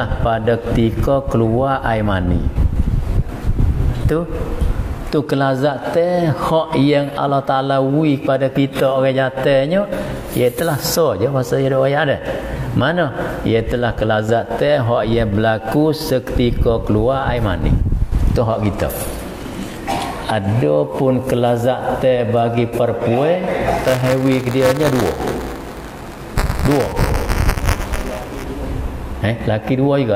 pada ketika keluar air mani. Itu tu kelazatan hak yang Allah Taala wui kepada kita orang jatanya ia telah so je masa dia ada ada mana ia telah kelazatan hak yang berlaku seketika keluar air mani tu hak kita adapun kelazatan bagi perempuan tahwi kedianya dua dua eh laki dua juga